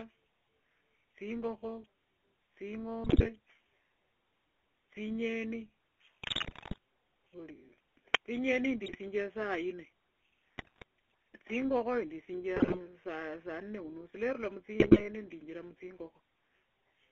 thingokho, thingombe, thinyeni. Thinyeni ndisingia saine, thingokho ndisingia saine nde inusu nerula muthinyeni nendingira muthingokho,